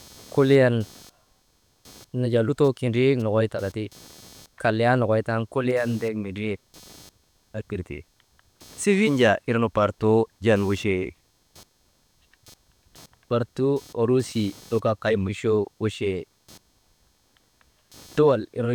Kuliyan wirnu jaa lutoo kindrii nokoy tika ti kaliyaa nokoy tan kuliyan ndek mindrin aa kirtee ti, sifinjaa wirnu bartuu jan wochee, bortuu oruusii nu kaa kay muchoo wochee, duwal wirnu